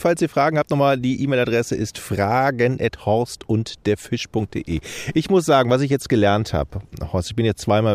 falls ihr Fragen habt, nochmal die E-Mail-Adresse ist fragen.horst und derfisch.de. Ich muss sagen, was ich jetzt gelernt habe, Horst, ich bin jetzt zweimal,